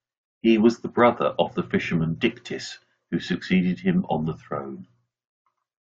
He was the brother of the fisherman Dictys who succeeded him on the throne.